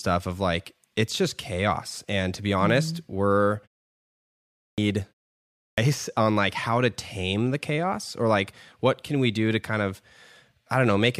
stuff of like it's just chaos and to be mm-hmm. honest mm-hmm. we're need advice on like how to tame the chaos or like what can we do to kind of I don't know, make